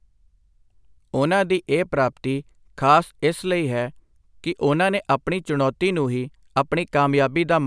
ਉਨ੍ਹਾਂ ਦੀ ਇਹ ਪ੍ਰਾਪਤੀ ਖ਼ਾਸ ਇਸ ਲਈ ਹੈ ਕਿ ਉਨ੍ਹਾਂ ਨੇ ਆਪਣੀ ਚੁਣੌਤੀ ਨੂੰ ਹੀ ਆਪਣੀ ਕਾਮਯਾਬੀ ਦਾ